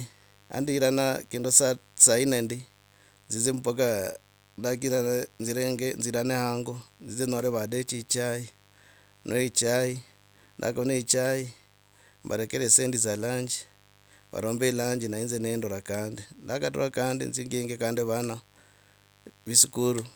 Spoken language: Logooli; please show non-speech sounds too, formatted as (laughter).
handirana kindu saa nne ndi. nzidze mpaka. ndakirana. nzirenge nzirane hango. nzidze nyare vadechi (hesitation) chai, ne ichai ndakanwa (hesitation) chai. varekire dzisendi dzya lunch valombe (hesitation) lunch ne indeed nendura kandi. Ndakatura nzye kandi ginge vana ve iskuru